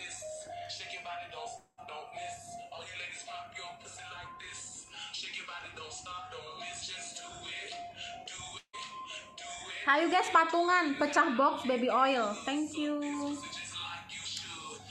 Ayo guys patungan pecah box baby oil. Thank you.